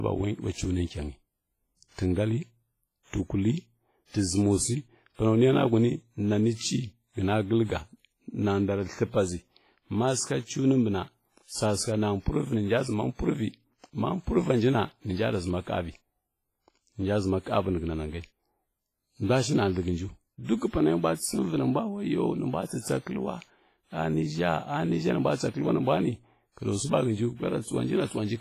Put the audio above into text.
daba wa cunə kianəi tə ngalləyi tukule tu ʒamusi pa no niya na hunəy nany ciə həna gəlga na ndarə thləpa ʒiə ma səgha cunə mbə na sagha sagha na purəvi nə hənda ʒama purvi na purva njina nə hənja rə ʒəma kavi mənja və ʒəma kavi nə həna nangə ndwa shi na dlə hənju duk pa nə mbwa tsəmə vi nə mbwa nə mbwa tsətsa kəlwa anija anija ka do su ɓa hənju kwara tsəwanji na tsəwanji